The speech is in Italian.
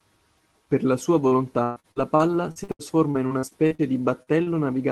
Per la sua volontà la palla si trasforma in una specie di battello navigante